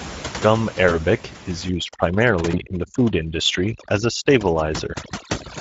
Gum arabic is used primarily in the food industry as a stabilizer.